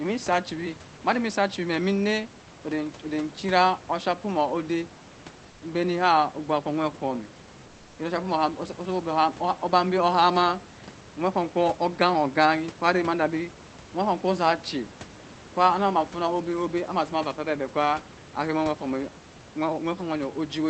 Ewinsa achiwe mma diwinsa achiwe mme neh oden chera offiapium odey mbeniha ugbugha ower okum eh offiapium oham osuhube oham obangbe ohama owekom kwo ogange-oganghe kwa are mandabi mma osum kwa ache kwa anamma afuna ogbe amma atima beh kwa ahemo unwer kwo